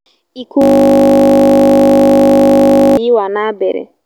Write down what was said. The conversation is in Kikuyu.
Ikundi ũthii wa na mbere.